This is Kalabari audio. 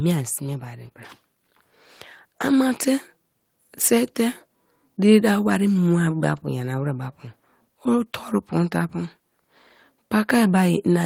mie ani sme bari bara. Ama te, se te diri dawo wari mua be apu nyana warari be apu o toru poon te apu. Paka bai ina